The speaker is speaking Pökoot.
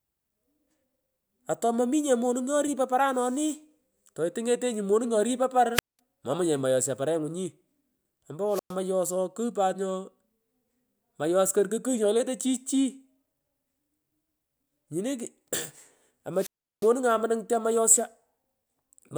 atamominye monung nyoripoi paranoni, toitungetenyi monung nyoripoi paru momonye mayosya parengungi, om bowolo mayo ooh kung pat nyo imayos kor kukugh nyolentoi chi chii nyinik mmh monungay munung mayosha,